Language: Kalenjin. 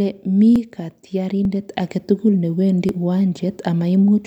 mi katyarindet age tugul ne wendi uwanjet amaimuuch